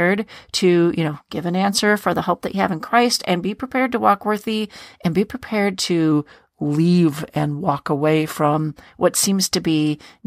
to you know give an answer for the hope that you have in Christ, and be prepared to walk worthy, and be prepared to leave and walk away from what seems to be